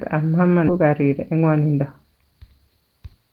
ab mama ko karir eng ngwanindo